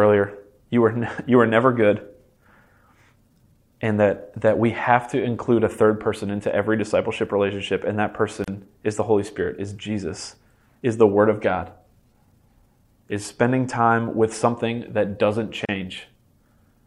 earlier you are, you are never good and that, that we have to include a third person into every discipleship relationship, and that person is the Holy Spirit, is Jesus, is the Word of God, is spending time with something that doesn't change.